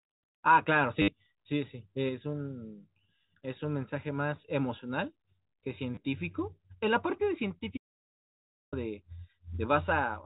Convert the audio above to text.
Ah, claro, sí, sí, sí. Es un, es un mensaje más emocional que científico. En la parte de científico, de, de vas a, a